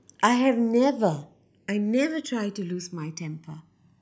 I have never I never try to lose my temper